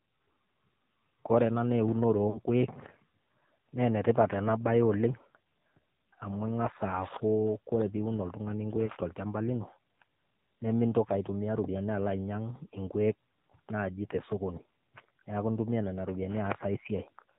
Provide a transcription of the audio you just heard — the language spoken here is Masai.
Kore ena naa eunore onkuek naa enetipat ena bae oleng amu eng'as aaku ore piun oltung'ani inkuek tolchamba lino, nimintoki aitumiaa iropiani naaji alo ainyang' inkuek tesokoni. Neaku intumia nena ropiani aas ai siai.